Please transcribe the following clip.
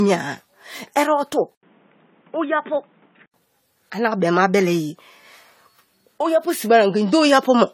miya erebo tubo oyapu ane abem abele ye oya pu simeai anga inele oyapu mo